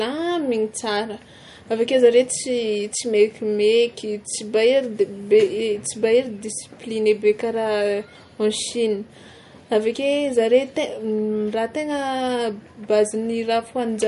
milamigny tsara, avy ake zare tsy tsy maikimaiky, tsy bahery deb- i- tsy bahery discipliné be karaha en Chine, avy ake zare te- ny raha tegna base-n'ny raha fohanin-jare